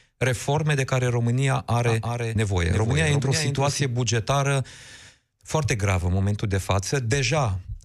reforme de care România are nevoie. România e într-o situație bugetară foarte gravă în momentul de față. Deja,